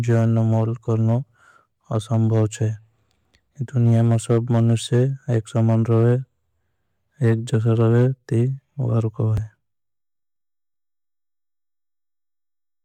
जीवनने मॉल करनो असंभव छे दुनिया में सब मनुष्य। एक समान रहे एक जगर रहे ती वरुको है।